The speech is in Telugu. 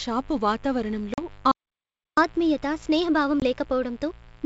షాపు వాతావరణంలో ఆత్మీయత, స్నేహభావం లేకపోవడంతో